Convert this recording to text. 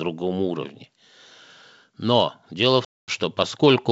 другом уровне. Но дело в что поскольку